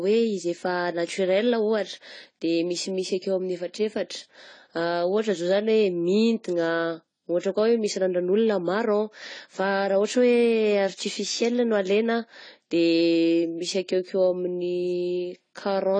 hoe izy efa naturelle ohatra de misimisy akeo amin'ny efatrefatra, ohatra izao zany hoe mintigna, ohatra koa hoe misy randran'olona marron, fa raha ohatra hoe artificiel no alaigna ah de misy akeokeo amin'ny quarante